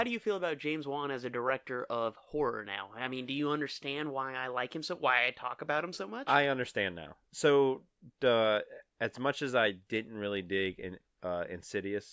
do you feel about James Wan as a director of horror now? I mean, do you understand why I like him so why I talk about him so much? I understand now. So, as much as I didn't really dig in uh, Insidious,